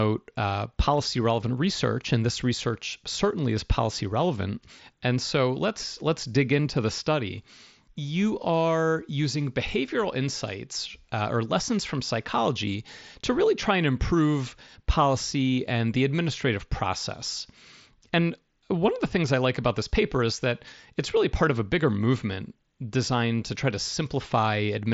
promote uh, policy relevant research and this research certainly is policy relevant and so let's let's dig into the study you are using behavioral insights uh, or lessons from psychology to really try and improve policy and the administrative process and one of the things I like about this paper is that it's really part of a bigger movement designed to try to simplify